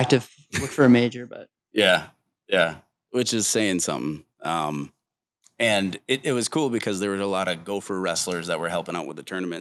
active, look for a major, but yeah, yeah, which is saying something. Um, and it, it was cool because there was a lot of gopher wrestlers that were helping out with the tournament